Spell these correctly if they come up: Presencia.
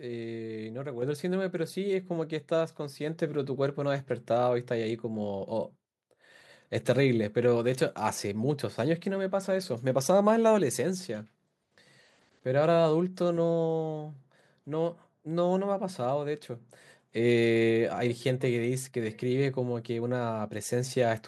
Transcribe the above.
eh, no recuerdo el síndrome, pero sí es como que estás consciente, pero tu cuerpo no ha despertado y estás ahí como, oh, Es terrible, pero de hecho hace muchos años que no me pasa eso. Me pasaba más en la adolescencia, pero ahora de adulto no, no, no, no me ha pasado, de hecho. Eh, hay gente que dice, que describe como que una presencia